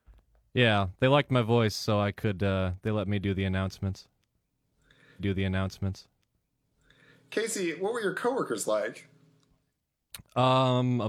yeah, they liked my voice, so I could. Uh, they let me do the announcements. Casey, what were your coworkers like? Um, a